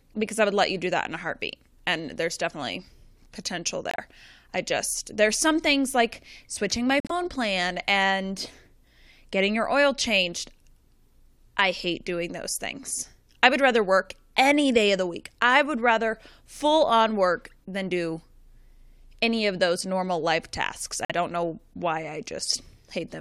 because I would let you do that in a heartbeat. And there's definitely potential there. I just, there's some things like switching my phone plan and getting your oil changed. I hate doing those things. I would rather work any day of the week. I would rather full on work than do any of those normal life tasks. I don't know why I just hate them